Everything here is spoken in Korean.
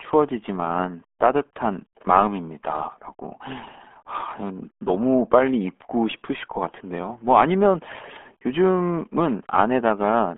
추워지지만 따뜻한 마음입니다. 라고. 하, 너무 빨리 입고 싶으실 것 같은데요. 뭐 아니면 요즘은 안에다가